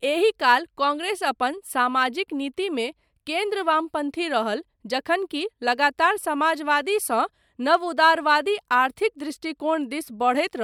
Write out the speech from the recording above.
एही काल कांग्रेस अपन सामाजिक नीतिमे केन्द्र वामपन्थी रहल जखन की लगातार समाजवादीसँ नवउदारवादी आर्थिक दृष्टिकोण दिस बढ़ैत